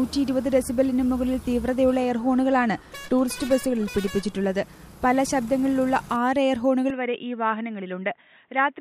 നൂറ്റി ഇരുപത് ഡെസിബിളിന് മുകളിൽ തീവ്രതയുള്ള എയർ ഹോണുകളാണ് ടൂറിസ്റ്റ് ബസ്സുകളിൽ പിടിപ്പിച്ചിട്ടുള്ളത് പല ശബ്ദങ്ങളിലുള്ള ആറ് എയർ ഹോണുകൾ വരെ ഈ വാഹനങ്ങളിലുണ്ട് രാത്രി